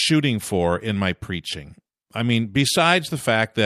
shooting for in my preaching? I mean, besides the fact